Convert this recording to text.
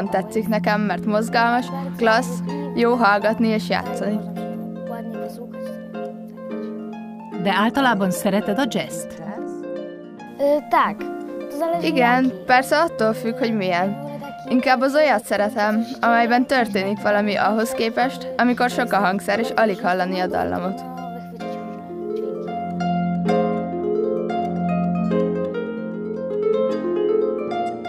tetszik nekem, mert mozgalmas, klassz, jó hallgatni és játszani. De általában szereted a jazzt? Tak. Igen, persze attól függ, hogy milyen. Inkább az olyat szeretem, amelyben történik valami ahhoz képest, amikor sok a hangszer és alig hallani a dallamot.